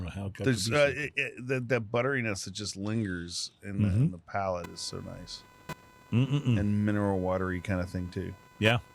know how. There's uh, it, it, the, that butteriness that just lingers in mm-hmm. in the palate is so nice. Mm-mm-mm. and mineral watery kind of thing too. Yeah,